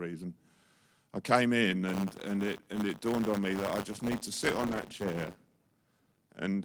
reason. I came in, and and it and it dawned on me that I just need to sit on that chair and